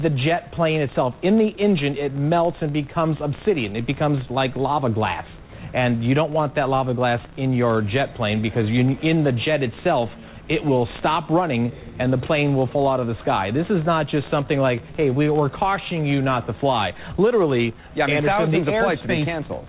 the jet plane itself. In the engine, it melts and becomes obsidian. It becomes like lava glass. And you don't want that lava glass in your jet plane because you, in the jet itself, it will stop running and the plane will fall out of the sky. This is not just something like, hey, we, are cautioning you not to fly. Literally, yeah, I mean, Anderson, thousands of flights have been canceled.